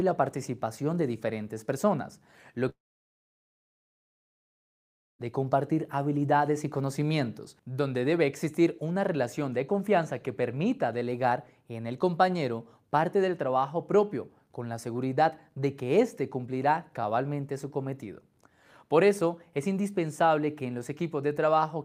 la participación de diferentes personas, lo de compartir habilidades y conocimientos, donde debe existir una relación de confianza que permita delegar en el compañero parte del trabajo propio, con la seguridad de que éste cumplirá cabalmente su cometido. Por eso es indispensable que en los equipos de trabajo